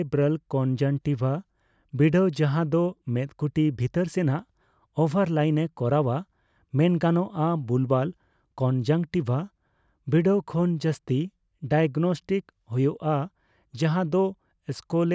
conjunctiva ᱵᱤᱰᱟᱹᱣ, ᱡᱟᱸᱦᱟ ᱫᱚ ᱢᱮᱸᱫ ᱠᱩᱴᱤ ᱵᱷᱤᱛᱨᱟᱹᱨ ᱥᱮᱱᱟᱜ ᱳᱵᱷᱟᱨ ᱞᱟᱭᱤᱱ ᱮ ᱠᱚᱨᱟᱣᱟ, ᱢᱮᱱ ᱜᱟᱱᱚᱜᱼᱟ ᱵᱩᱞᱵᱟᱞ ᱠᱚᱱᱡᱟᱝ ᱴᱤᱵᱷᱟ ᱵᱤᱰᱟᱹᱣ ᱠᱷᱚᱱᱫᱚ ᱡᱟᱥᱛᱤ ᱰᱟᱭᱟᱜᱽᱱᱚᱥᱴᱤᱠ ᱦᱳᱭᱳᱜᱼᱟ, ᱡᱟᱦᱟᱸ ᱫᱚ ᱥᱠᱚᱞᱮᱨᱟ